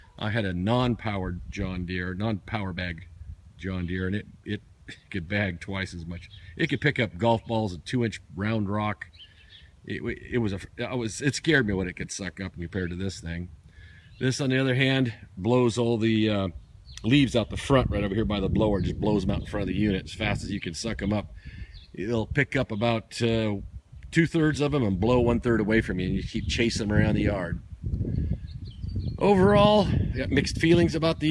I had a non-powered John Deere, non-power bag John Deere, and it, it could bag twice as much. It could pick up golf balls and two-inch round rock, it, it was a it was it scared me what it could suck up compared to this thing. This on the other hand blows all the uh, leaves out the front right over here by the blower just blows them out in front of the unit as fast as you can suck them up. It'll pick up about uh, two-thirds of them and blow one-third away from you and you keep chasing them around the yard. Overall, I got mixed feelings about the